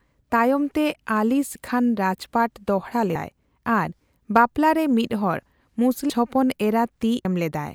ᱛᱟᱭᱚᱢᱛᱮ ᱟᱞᱤ ᱠᱷᱟᱱ ᱨᱟᱡᱽ ᱯᱟᱴ ᱫᱚᱲᱦᱟ ᱞᱮᱫᱟᱭ ᱟᱨ ᱵᱟᱯᱞᱟᱨᱮ ᱢᱤᱫᱦᱚᱲ ᱢᱩᱥᱞᱤᱢ ᱨᱟᱡᱽ ᱦᱚᱯᱚᱱ ᱮᱨᱟ ᱛᱤ ᱮᱢ ᱞᱮᱫᱟᱭ ᱾